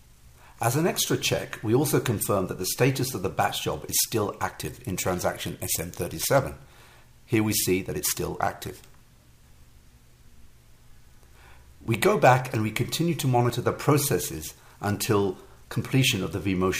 As an extra check, we also confirm that the status of the batch job is still active in transaction SM37. Here we see that it's still active. We go back and we continue to monitor the processes until completion of the vMotion